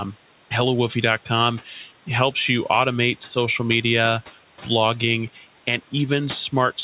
HelloWoofy.com helps you automate social media, blogging, and even smart